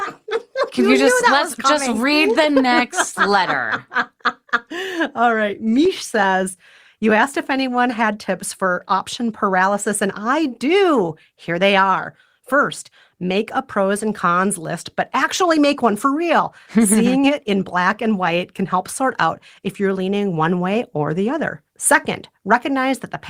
Can you, you just let's just read the next letter? All right. Mish says, you asked if anyone had tips for option paralysis, and I do. Here they are. First, make a pros and cons list, but actually make one for real. Seeing it in black and white can help sort out if you're leaning one way or the other. Second, recognize that the